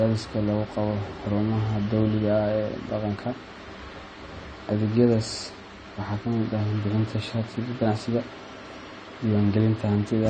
cadaadiska lagu qabo xarumaha dowliga ah ee dhaqanka. Adeegyadaas waxaa ka mid ah bixinta shatiga ganacsiga, diiwaangelinta hantida,